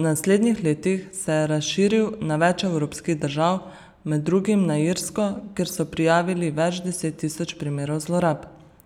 naslednjih letih se je razširil na več evropskih držav, med drugim na Irsko, kjer so prijavili več deset tisoč primerov zlorab.